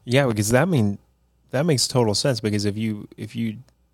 Yeah, because that mean that makes total sense because if you if you